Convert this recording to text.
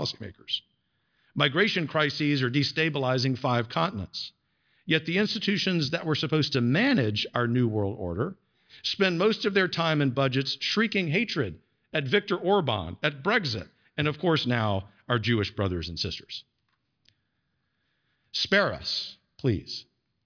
policymakers. Migration crises are destabilizing five continents. Yet the institutions that were supposed to manage our New World Order spend most of their time and budgets shrieking hatred at Viktor Orban, at Brexit, and of course now our Jewish brothers and sisters. Spare us, please,